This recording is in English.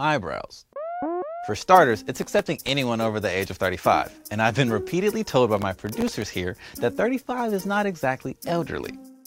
eyebrows. For starters, it's accepting anyone over the age of 35, and I've been repeatedly told by my producers here that 35 is not exactly elderly.